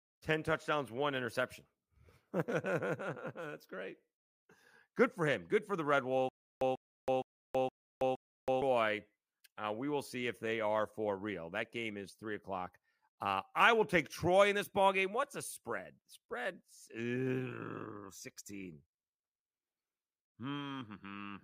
10 touchdowns, one interception. That's great. Good for him. Good for the Red Wolves. Troy. Uh, we will see if they are for real. That game is three o'clock. Uh, I will take Troy in this ball game. What's a spread? Spread uh, 16. Hmm, hmm,